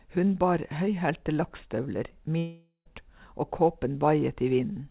Hun bar høyhælte lakkstøvler, miniskjørt, og kåpen vaiet i vinden.